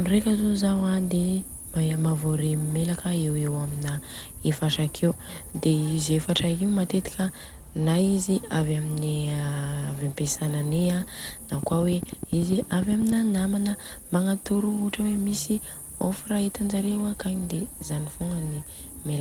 reka zô zao an de mavôre mailaka eo ho eo amina efatra akeo. De izy efatra io matetika na izy avy amin'ny a ampesana ane an, nakôa e izy avy amina namana magnatoro. Ohatra hoe misy offre itanjareo akagny, de zany fogna